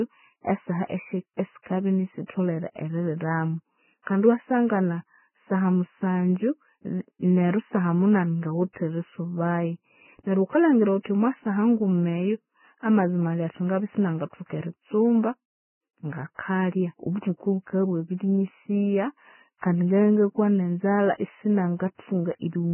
Esaha esikabya isitholere eriramu kandi iwasangana saha musanju, ne- neryo saha munani ngawithe erisubayu. Neryo ghukalhangira ghuthi omwasaha nguma eyo, amazima ali athi ngabya isinangathoka eritsumba ngakalya, obuthuku bukabya ibwabirinyisigha kandi ngabya ingakwa nenzalha isinangathoka